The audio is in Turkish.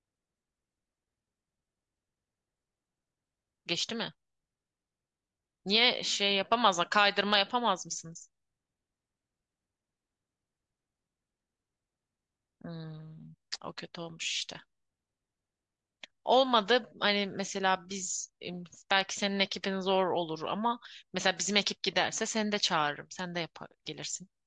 Geçti mi? Niye şey yapamazlar? Kaydırma yapamaz mısınız? Hmm, o kötü olmuş işte. Olmadı hani mesela biz em, belki senin ekibin zor olur ama mesela bizim ekip giderse seni de çağırırım. Sen de yapar, gelirsin.